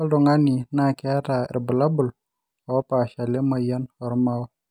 oltungani naa keeta irbulalabul oopasha le moyian oo rmao